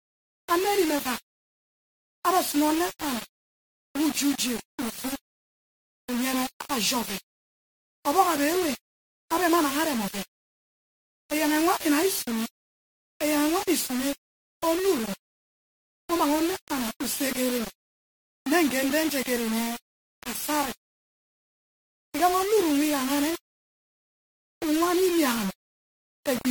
anerim euack abesuno enewana who jije ufu uyeme abe achi ouen obuck abe ewe abe mme amang arem ouen eyene wani nna isune eyene wani isunne ornurum umag anorwana usegerene nne nnegendre ke ren azari igaha ornurum igahane uwani imia egby